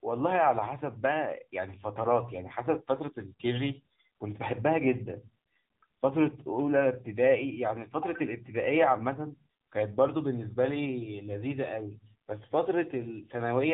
والله على حسب بقى يعني فترات يعني حسب فتره الكيجي كنت بحبها جدا فتره اولى ابتدائي يعني فتره الابتدائيه عامه كانت برضو بالنسبه لي لذيذه قوي بس فتره الثانويه